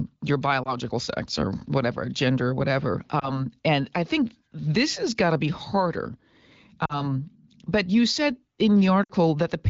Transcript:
your biological sex or whatever, gender, whatever. Um, and I think this has got to be harder. Um, but you said in the article that the